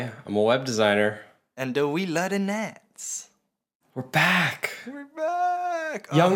I'm a web designer. And do we love the Nets? We're back. We're back. Oh. Younger